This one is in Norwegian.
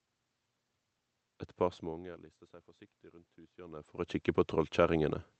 Et par småunger lister seg forsiktig rundt hushjørnet for å kikke på trollkjerringene ...